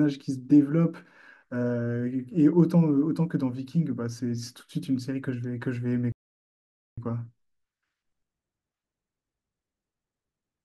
qui se développe euh, et autant, autant que dans Viking, bah, c'est c'est tout de suite une série que je vais, que je vais aimer, quoi.